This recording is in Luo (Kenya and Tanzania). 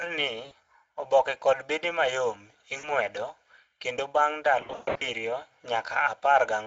ni, oboke kod bede mayom ing'wedo kendo bang' ndalo abirio nyaka apar ga